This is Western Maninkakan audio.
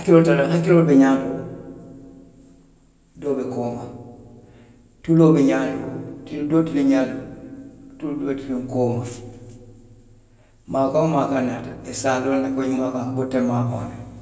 hakkiloo te tara jaŋ, i hakkiloo ka be ňaato, doo be kooma, tuloo be ňaato, tulu kiliŋ doo be ňaa to, tulu kiliŋ doo be kooma maakaŋ maakaŋ naata i se a loŋ ko ňiŋ maakaŋo be teŋ maafaŋo la.